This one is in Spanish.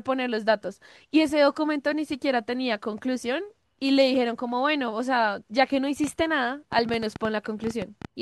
poner los datos. Y ese documento ni siquiera tenía conclusión y le dijeron como, bueno, o sea, ya que no hiciste nada, al menos pon la conclusión. Y